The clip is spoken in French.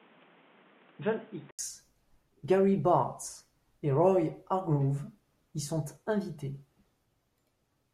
John Hicks, Gary Bartz et Roy Hargrove y sont invités.